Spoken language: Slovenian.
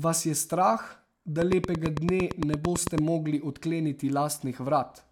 Vas je strah, da lepega dne ne boste mogli odkleniti lastnih vrat?